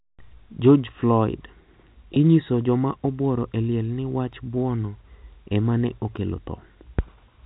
George Floyd: Inyiso joma obuoro e liel ni wach buono ema ne okelo tho.